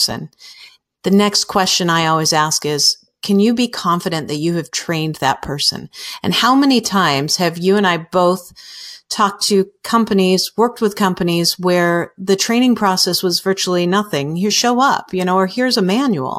person. The next question I always ask is can you be confident that you have trained that person? And how many times have you and I both talked to companies, worked with companies where the training process was virtually nothing. You show up, you know, or here's a manual.